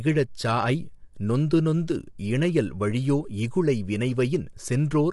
நெகிழச்சாஅய் நொந்துநொந்து இனையல் வழியோ இகுளை வினைவயின் சென்றோர்